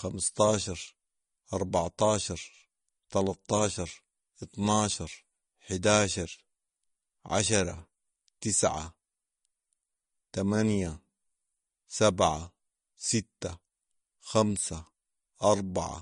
خمطاشر، اربعطاشر ، تلطاشر ، اطناشر ، حداشر ، عشره ، تسعه ، تمانيه ، سبعه ،سته ، خمسه ، اربعه